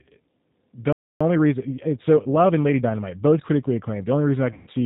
the only reason it's so Love and Lady Dynamite both critically acclaimed. The only reason I can see